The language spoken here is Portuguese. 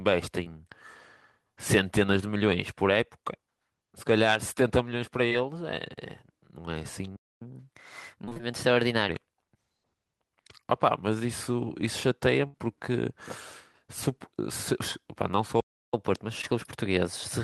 investem centenas de milhões por época, se calhar 70 milhões para eles é, é- não é assim um movimento extraordinário. Opa, mas isso, isso chateia-me porque Se, o- se- se- pá, não só o Porto, mas os clubes portugueses se regerem